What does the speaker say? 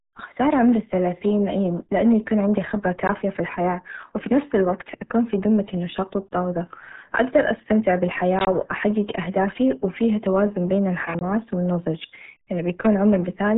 أختار عمر الثلاثين لإن بيكون عندي الخبره الكافيه في الحياه و في نفس الوقت أكون في قمه النشاط و الطاقه أقدر أستمتع بالحياه و أحقق أهدافي و فيها توازن بين الحماس و النظچ يعني بيكون العمر المثالي